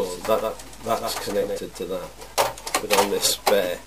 yours that that's connected to that but on this spare